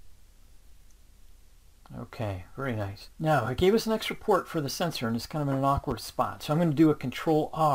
Okay, very nice. Now it gave us an extra port for the sensor and it's kind of in an awkward spot. So I'm going to do a control R